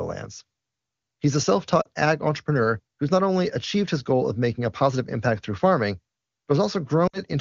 lowlands. He's a self taught ag entrepreneur who's not only achieved his goal of making a positive impact through farming, but has also grown it into